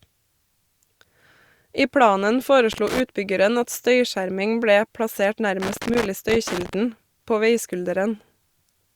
I planen foreslo utbyggeren at støyskjerming ble plassert nærmest mulig støykilden , på veiskulderen.